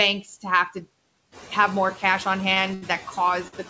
banks to have to have more cash on hand, that caused the